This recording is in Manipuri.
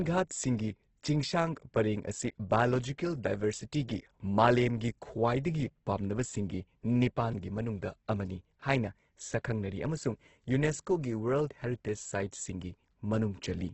ꯘꯥꯠꯁꯤꯡꯒꯤ ꯆꯤꯡꯁꯥꯡ ꯄꯔꯦꯡ ꯑꯁꯤ ꯕꯥꯏꯑꯣꯂꯣꯖꯤꯀꯦꯜ ꯗꯥꯏꯚꯔꯁꯤꯇꯤꯒꯤ ꯃꯥꯂꯦꯝꯒꯤ ꯈ꯭ꯋꯥꯏꯗꯒꯤ ꯄꯥꯝꯅꯕ ꯁꯤꯡꯒꯤ ꯅꯤꯄꯥꯟꯒꯤ ꯃꯅꯨꯡꯗ ꯑꯃꯅꯤ ꯍꯥꯏꯅ ꯁꯛꯈꯪꯅꯔꯤ ꯑꯃꯁꯨꯡ ꯌꯨꯅꯦꯁꯀꯣꯒꯤ ꯋꯥꯔꯜꯗ ꯍꯦꯔꯤꯇꯦꯖ ꯁꯥꯏꯠꯁꯤꯡꯒꯤ ꯃꯅꯨꯡ ꯆꯜꯂꯤ꯫